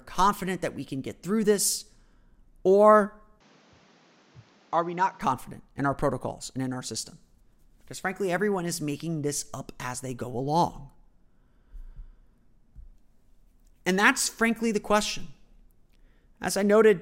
confident that we can get through this, or are we not confident in our protocols and in our system? Because frankly, everyone is making this up as they go along. And that's frankly the question. As I noted,